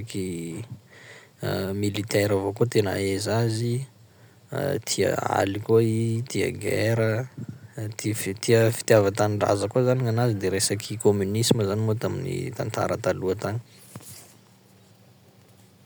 resaky militaire avao koa tena ahaiza azy, tia aly koa i, tia guerre, ty fitia- fitiava-tanindraza koa zany gn'anazy de resaky communisme zany moa tamin'ny tantara taloha tagny.